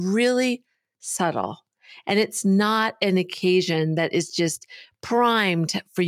really subtle and it's not an occasion that is just primed for